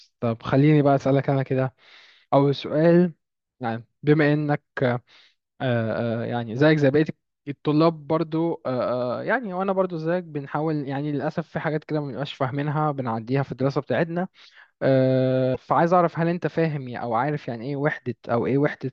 طب خليني بقى اسالك انا كده اول سؤال يعني بما انك آه، آه، يعني زيك زي بقية الطلاب برضو آه، آه، يعني وانا برضو زيك بنحاول يعني للاسف في حاجات كده ما بنبقاش فاهمينها بنعديها في الدراسة بتاعتنا آه، فعايز اعرف هل انت فاهم يا- او عارف يعني ايه وحدة او ايه وحدة